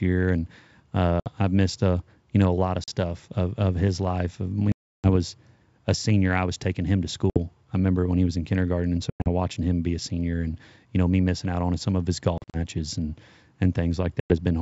year, and uh, I've missed a uh, you know a lot of stuff of, of his life. You was a senior, I was taking him to school. I remember when he was in kindergarten, and so now watching him be a senior, and you know me missing out on some of his golf matches and and things like has been